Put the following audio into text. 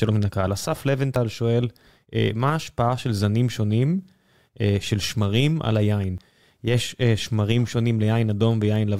שאלות מן הקהל. אסף לבנטל שואל, מה ההשפעה של זנים שונים של שמרים על היין? יש שמרים שונים ליין אדום ויין